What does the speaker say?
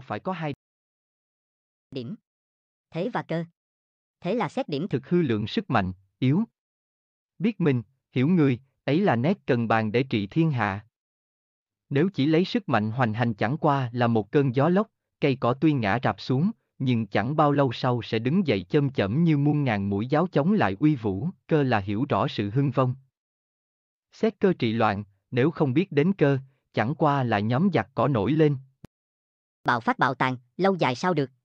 phải có hai điểm. Thế và cơ. Thế là xét điểm thực hư lượng sức mạnh, yếu. Biết mình, hiểu người, ấy là nét cần bàn để trị thiên hạ. Nếu chỉ lấy sức mạnh hoành hành chẳng qua là một cơn gió lốc, cây cỏ tuy ngã rạp xuống, nhưng chẳng bao lâu sau sẽ đứng dậy châm chẩm như muôn ngàn mũi giáo chống lại uy vũ, cơ là hiểu rõ sự hưng vong, xét cơ trị loạn, nếu không biết đến cơ, chẳng qua là nhóm giặc cỏ nổi lên, bạo phát bạo tàn, lâu dài sao được,